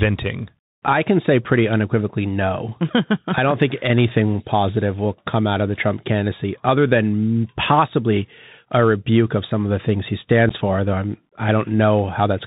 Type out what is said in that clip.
venting I can say pretty unequivocally no. I don't think anything positive will come out of the Trump candidacy other than possibly a rebuke of some of the things he stands for, though I'm I don't know how that's